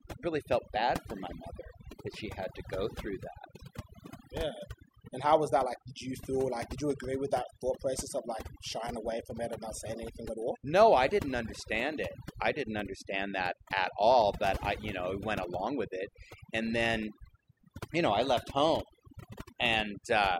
really felt bad for my mother that she had to go through that. Yeah. And how was that like? Did you feel like did you agree with that thought process of like shying away from it and not saying anything at all? No, I didn't understand it. I didn't understand that at all, but I you know, went along with it. And then you know, I left home and uh